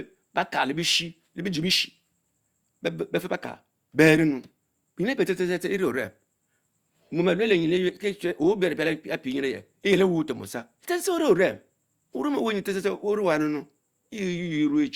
bakal lebishi, lebijil- beshi, befebakanı. beriemu being ebich the the the beril ovem mom alne le kejujur woe be are aprall eyelewen Leh wutem osarh, lepo evie oveny ovem ewen the the the ine oven, wenyin the the the onemann